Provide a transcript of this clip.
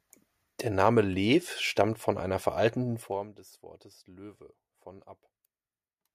Der Name Lew stammt von einer veralteten Form des Wortes Löwe, von ab.